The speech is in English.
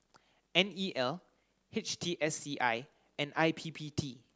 N E L H T S C I and I P P T